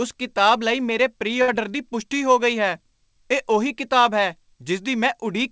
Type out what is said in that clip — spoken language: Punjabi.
ਉਸ ਕਿਤਾਬ ਲਈ ਮੇਰੇ ਪ੍ਰੀ ਆਰਡਰ ਦੀ ਪੁਸ਼ਟੀ ਹੋ ਗਈ ਹੈ ਇਹ ਉਹੀ ਕਿਤਾਬ ਹੈ ਜਿਸ ਦੀ ਮੈਂ ਉਡੀਕ